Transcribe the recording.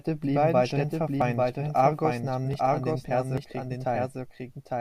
Die beiden Städte blieben weiterhin verfeindet und Argos nahm nicht an den Perserkriegen teil.